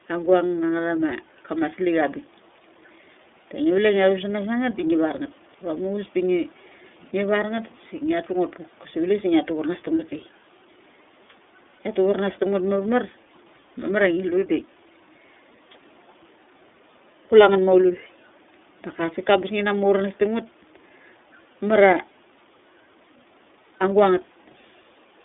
Aguang ma kama slik avang bik. Dengi vlekia ngia tusanas na ngeth da nge var ngeth. Muchus da ngi, ngi varngeth sa ngia tu ngeth puk. Sa chule sa ngia tu charnas tumngeth sai. Ngia tu charnas tum nget mamar. Maria ngi lu di kula ngeth maulul. Daka sik is bes ngi na muchu nas tam ngeth mamar a ang guang ngeth.